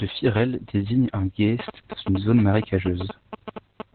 de Firrel désigne un geest dans une zone marécageuse.